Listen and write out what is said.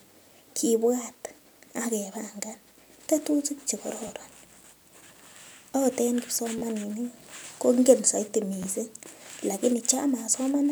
kipwat akepangan tetutik chekororon akot eng kipsomaninik kongen saidi mising lakini cha masoman